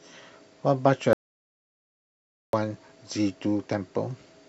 what bus should Huang Zhi Zun Temple